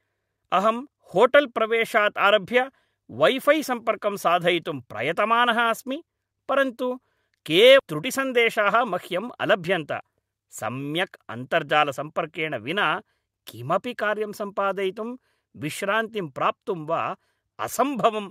अहं होटेल्प्रवेशात् आरभ्य वै फ़ै सम्पर्कं साधयितुं प्रयतमानः अस्मि, परन्तु केवलं त्रुटिसन्देशाः मह्यम् अलभ्यन्त, सम्यक् अन्तर्जालसम्पर्केण विना किमपि कार्यं सम्पादयितुं, विश्रान्तिं प्राप्तुं वा असम्भवम् अस्ति।